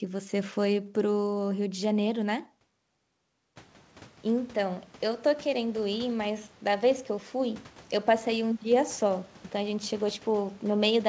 você foi pro Rio de Janeiro, né? Então, eu tô querendo ir, mas da vez que eu fui, eu passei um dia só. Então a gente chegou, tipo, no meio da